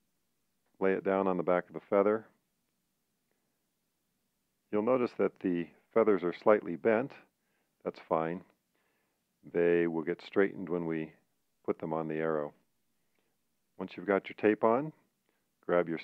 lay it down on the back of the feather. You'll notice that the feathers are slightly bent. That's fine. They will get straightened when we put them on the arrow. Once you've got your tape on, grab your